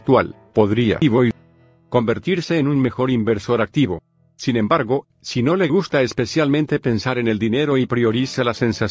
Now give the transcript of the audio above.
podría convertirse en un mejor inversor activo. Sin embargo, si no le gusta especialmente pensar en el dinero y prioriza la sensación